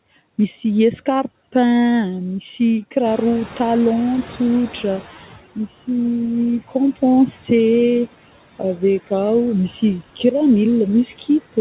misy escarpin, misy kiraro talon tsotra, misy compensé, avekao misy kiranil, misy kito